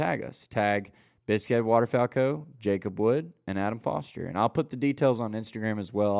tag us. Tag Biscuit Waterfowl Co., Jacob Wood, and Adam Foster. And I'll put the details on Instagram as well.